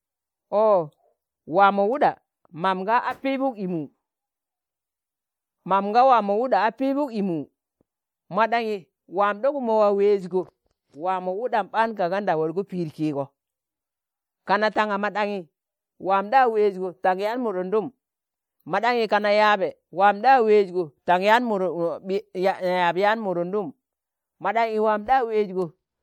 ọo waamo wuɗa mam ga a pịbuk imu, mam ga waamo wuɗa a pịbuk imu mọ ɗanye waam ɗogum mo wạa weezgo, waa mo wuɗam ɓaan ka ganda wargo pịid kịigo, kana tanga mo ɗanyi waam ɗa weezgo tang ya̱an mudundum, mo ɗanyi kana yạabe, waam ɗa weezgo tang yan yạab yaan mudundum, mo ɗanyi waam ɗa weezgo,